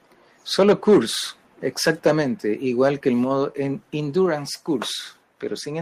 Solo Course: exactamente igual que el modo "Endurance Course", pero sin